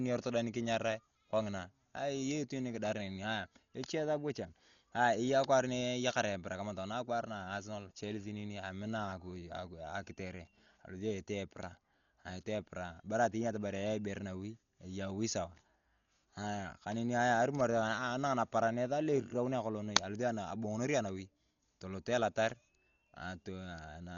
dae lorot nyikinyarae kong’ina aii, ngaya eye akwaar na eye epira kama tokona asonal chelsi amina ayong akitere epira. Alosi etee epira etee epira baraa atoyen ayong atamar ayaa ayong ibere nawi, eye awi sawaa. Ng’aya neni ng’aya anaak naparan na eriraune akolok noi alosi abong’onori ayong nawi atolot elatar aah